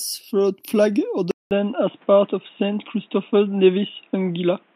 third flag other than as part of Saint Christopher-Nevis-Anguilla.